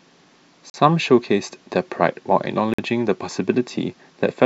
some showcased their pride while acknowledging the possibility that fellow